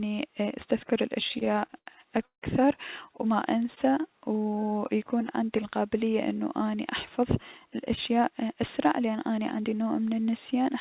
اني استذكر الأشياء اكثر و ما انسى و يكون عندي القابلية انو اني احفض الأشياء اسرع لأن اني عندي نوع من النسيان و